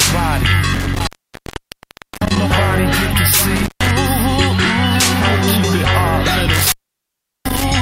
body. nobody get to see.